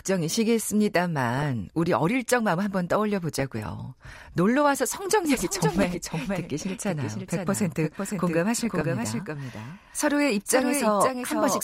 걱정이시겠습니다만, 우리 어릴 적 마음 한번 떠올려 보자고요. 놀러와서 성적 얘기 정말 듣기 싫잖아요. 100% 공감하실 겁니다. 서로의 입장에서 한 번씩